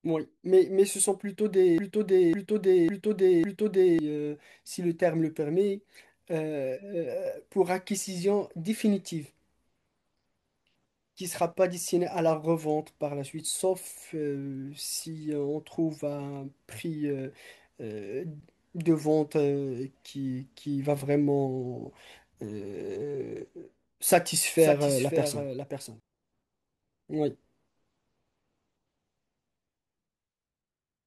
oui. Mais, mais ce sont plutôt des, euh, si le terme le permet, euh, euh, pour acquisition définitive. qui sera pas destiné à la revente par la suite, sauf euh, si euh, on trouve un prix euh, euh, de vente euh, qui, qui va vraiment euh, satisfaire euh, la personne. Oui,